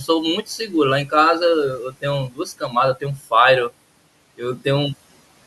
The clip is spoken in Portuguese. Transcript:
sou muito seguro. Lá em casa eu eu tenho duas camadas, eu tenho um firewall, eu tenho um